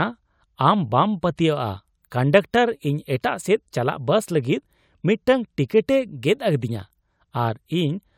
ᱟᱢ ᱵᱟᱢ ᱯᱟᱹᱛᱭᱟᱹᱜᱼᱟ ! ᱠᱚᱱᱰᱟᱠᱴᱚᱨ ᱤᱧ ᱮᱴᱟᱜ ᱥᱮᱫ ᱪᱟᱞᱟᱜ ᱵᱟᱥ ᱞᱟᱹᱜᱤᱫ ᱢᱤᱫᱴᱟᱝ ᱴᱤᱠᱤᱴᱮᱭ ᱜᱮᱫ ᱟᱹᱫᱤᱧᱟ, ᱟᱨ ᱤᱧ